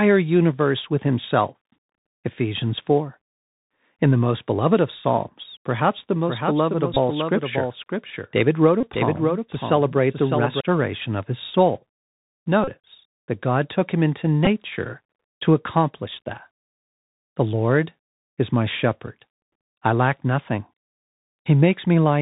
universe with himself. Ephesians 4. In the most beloved of Psalms, perhaps the most beloved of all Scripture, David wrote a poem to celebrate the restoration of his soul. Notice that God took him into nature to accomplish that. The Lord is my shepherd. I lack nothing. He makes me lie